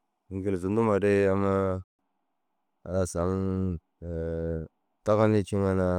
Ini dêri zundumare amma halas aŋ taganii niŋa na